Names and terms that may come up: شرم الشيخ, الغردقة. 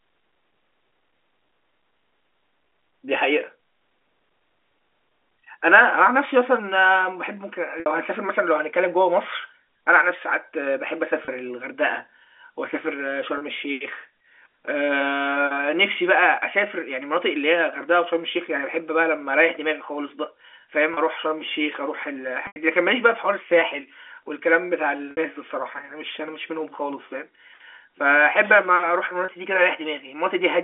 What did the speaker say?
دي حقيقة انا انا عن نفسي مثلا آه، بحب ممكن لو هنسافر مثلا لو هنتكلم جوه مصر انا عن نفسي ساعات آه، بحب اسافر الغردقة واسافر آه، شرم الشيخ آه نفسي بقى اسافر يعني مناطق اللي هي غردقة وشرم الشيخ يعني بحب بقى لما اريح دماغي خالص بقى فاهم اروح شرم الشيخ اروح الحاجات دي لكن ماليش بقى في حوار الساحل والكلام بتاع الناس ده الصراحة يعني مش انا مش منهم خالص فاهم فاحب لما اروح المناطق دي كده اريح دماغي المناطق دي